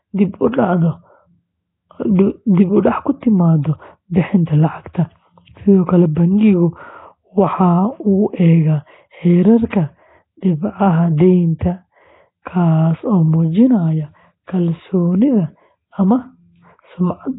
dib u dhac ku timaado bixinta lacagta. Sidoo kale, bangigu waxa uu eegaa heerka dhibcaha deynta, kaas oo muujinaya kalsoonida ama sumcadda